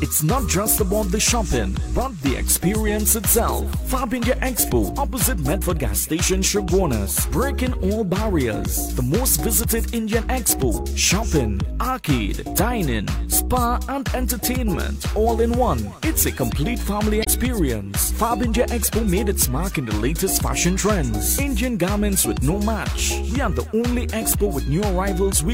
It's not just about the shopping, but the experience itself. Fab India Expo, opposite Medford gas station Chaguanas. breaking all barriers. The most visited Indian expo, shopping, arcade, dining, spa and entertainment, all in one. It's a complete family experience. Fab India Expo made its mark in the latest fashion trends. Indian garments with no match. We are the only expo with new arrivals